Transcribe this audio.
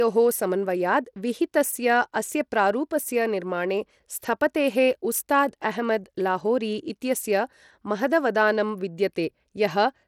समन्वयाद् विहितस्य अस्यप्रारूपस्य निर्माणे स्थपतेः उस्ताद् अहमद् लाहोरी इत्यस्य महदवदानं विद्यते यः